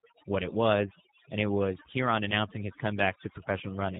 what it was, and it was Ciarán announcing his comeback to professional running.